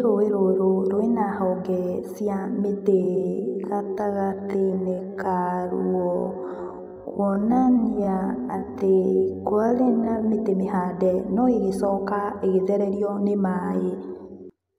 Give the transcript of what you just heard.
rũĩ rũrũ, rwĩna honge cia mĩtĩ gatagatĩ-inĩ karuo, kuonania atĩ kwarĩ na mĩtĩ mĩhande, no ĩgĩcoka ĩgĩthererio nĩ maĩ.